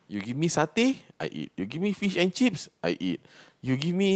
you give satay I eat you give me fish and chips I eat you give me